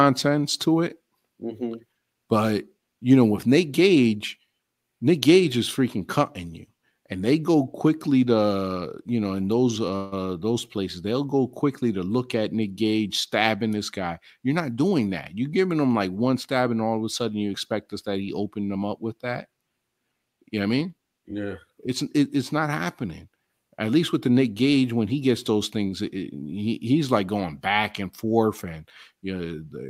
nonsense to it. Mm-hmm. But you know, with Nick Gage, Nick Gage is freaking cutting you, and they go quickly to you know in those uh those places they'll go quickly to look at Nick Gage stabbing this guy. You're not doing that. You're giving him like one stab, and all of a sudden you expect us that he opened them up with that. You know what I mean? Yeah. It's it, it's not happening at least with the Nick Gage, when he gets those things, it, he, he's like going back and forth, and you know